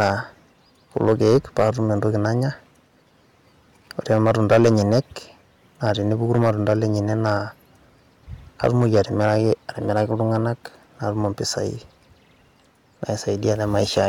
kulo keek patum entoki nanya. Ore ilmatunda lenyenyek, ore pepuku ilmatunda lenyanak naa, katumoki atimiraki iltung'anak, natum impisai naisaidia te maisha